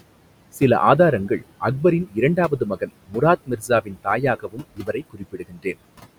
சில ஆதாரங்கள் அக்பரின் இரண்டாவது மகன் முராத் மிர்சாவின் தாயாகவும் இவரை குறிப்பிடுகின்றேன்.